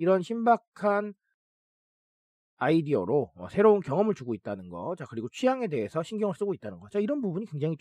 이런 신박한 아이디어로 어, 새로운 경험을 주고 있다는 거, 자 그리고 취향에 대해서 신경을 쓰고 있다는 거, 자 이런 부분이 굉장히